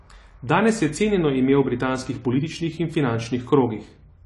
Danes je cenjeno ime v britanskih političnih in finančnih krogih.